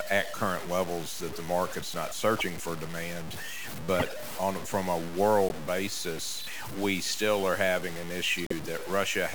at current levels that the market's not searching for demand. But on from a world basis, we still are having an issue that Russia